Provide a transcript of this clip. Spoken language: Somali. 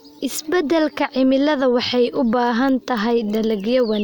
Isbeddelka cimiladu waxay u baahan tahay dalagyo